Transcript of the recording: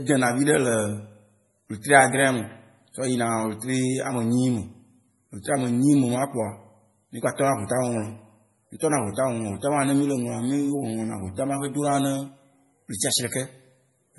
edē na viɖe le ɣleti adrea me tsɔ yina ɣleti ame enyi me. Ɣleti ame enyi me wóan kpoa, mí gba tɔna hota ŋlɔŋɔ̃. Mí tɔ na hota ŋlɔŋɔ̃. Hota ma, ne mí le eŋlɔa, mí ŋlɔ na hota ma xe dona ne ɣleti ashi ɖekɛ